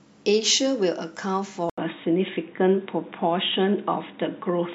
Asia will account for a significant proportion of the growth